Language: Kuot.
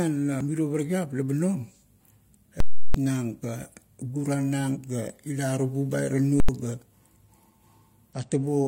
tinan ga mirio parakiap leba nom, utnang ga, guranang ga, ila arubu ba ira nuo ga, atabo